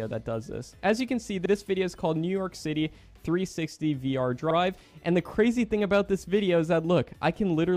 that does this. As you can see, this video is called New York City 360 VR drive. And the crazy thing about this video is that look, I can literally